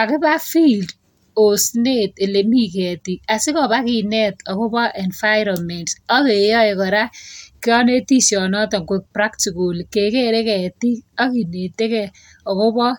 kakiba field osinet ole mi ketik asi koba kinet akobo environment ak keyoe kora kanetisionotok ko practical kegerei ketik ak kinetigei akobo